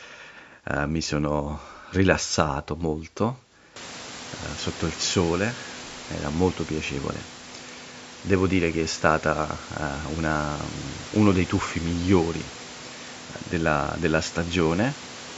eh, mi sono rilassato molto eh, sotto il sole, era molto piacevole. Devo dire che è stata eh, una, mm, uno dei tuffi migliori della, della stagione,